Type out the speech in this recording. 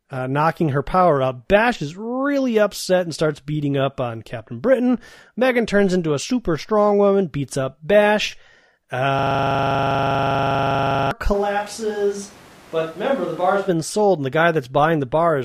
uh, knocking her power up. Bash is really upset and starts beating up on Captain Britain. Megan turns into a super strong woman, beats up Bash, uh, collapses. But remember, the bar's been sold, and the guy that's buying the bar is